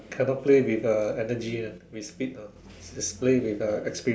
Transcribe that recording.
cannot play with uh energy lah with speed must play with experiences